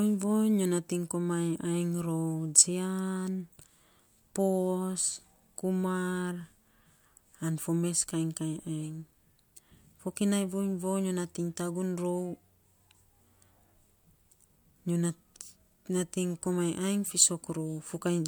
voiny voiny, nyo natiny komainy ainy rou jian, pos, kumar, an fo mes kain kain kainy ainy. Fokinai voiny voiny nyo natiny tagun rou nyo natiny komainy ainy fisok rou fo kainy